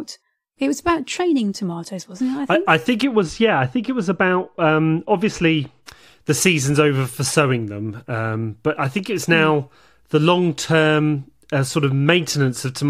It was about training tomatoes, wasn't it? I think, I, I think it was. Yeah, I think it was about. Um, obviously, the season's over for sowing them, um, but I think it's hmm. now mm. the long-term uh, sort of maintenance of